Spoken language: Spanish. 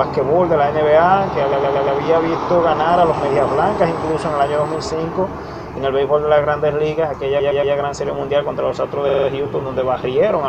basquetbol de la NBA, que había visto ganar a los Medias Blancas incluso en el año 2005 en el béisbol de las grandes ligas, aquella gran serie mundial contra los Astros de Houston, donde barrieron a